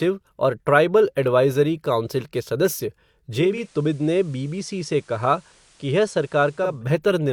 सचिव और tribal advisory council के सदस्य, जेबी तुबिद ने बीबीसी से कहा, कि यह सरकार का बेहतर